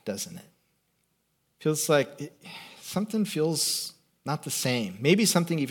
doesn't it? Feels like it, something feels not the same. Maybe something even